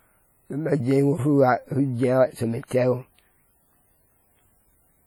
domi ajéé eŋo hu jea shome entɛɛ ŋo